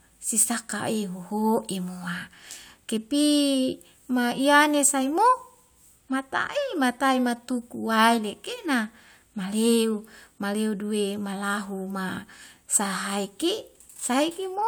si sakahi hohoe moa kepi maiyane saimo matae matai matuku waidekena maleu maleuduwe malahuma sahaike, sahaikemo